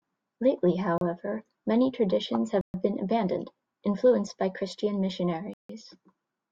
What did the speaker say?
Lately, however, many traditions have been abandoned, influenced by Christian missionaries.